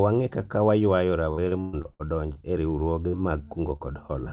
wang'I kaka waywayo rawere mondo odonji e riwruoge mag kungo kod hola